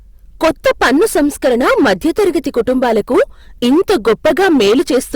కొత్త పన్ను సంస్కరణ మధ్యతరగతి కుటుంబాలకు ఇంత గొప్పగా మేలు